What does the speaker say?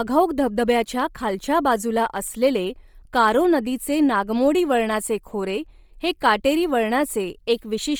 धबधब्याच्या खालच्या बाजूला असलेले कारो नदीचे नागमोडी वळणाचे खोरे हे काटेरी वळणाचे एक विशिष्ट